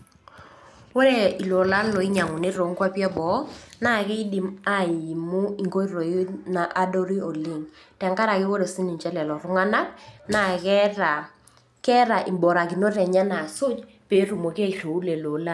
Ore ilolan oinyang'uni too inkwapi e boo naa keidim aimu inkoitoi naadori oleng', tenkaraki ore sii niche lelo tung'ana naa keata imbarakinot enye naasuju, pee etumoki airiuu lelo plan.